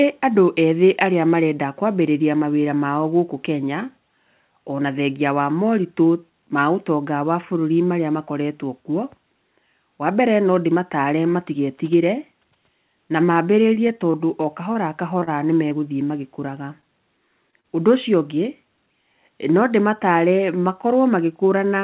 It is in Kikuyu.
andũ ethĩ arĩa marenda kwambĩrĩria mawĩra mao gũkũ Kenya ona thengia wa maũritũ ma ũtonga wa bũrũri marĩa makoretwo kuo, wambere nondĩmatare matigetigĩre, na mambĩrĩrie tondũ okahora kahora nĩmegũthiĩ magĩkũraga. Ũndũ ũcio ũngĩ, nondĩmatare makorwo magĩkũrana